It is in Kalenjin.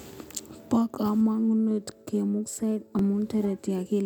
Po kamanut kamungset amu tareti akilit